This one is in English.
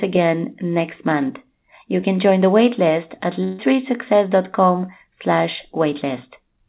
again next month. You can join the waitlist at letsreachsuccess.com slash waitlist.